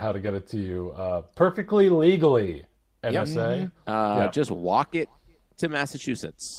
how to get it to you uh, perfectly legally. NSA. Yep. Mm-hmm. Uh, yeah. Just walk it to Massachusetts.